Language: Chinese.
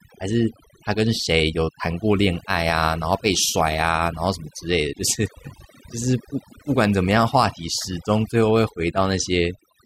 还是他跟谁有谈过恋爱啊，然后被甩啊，然后什么之类的，就是就是不不管怎么样，话题始终最后会回到那些